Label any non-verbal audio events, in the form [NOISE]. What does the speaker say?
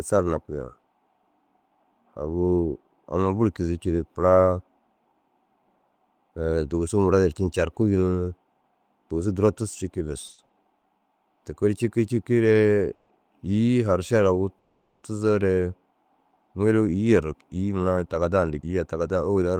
saru nakig yaani. Agu amma buru kîzei cîrig furaa [HESITATION] dugusu gura yercindu carkigi ni. Dugusu duro tussu cikii bes. Te ke ru cikii cikii re îyi haršar agu tuzoore ŋiluu îyi errig. Îyuu mere « tagadaa » yindig. Îyi ai tagadaa ôwolu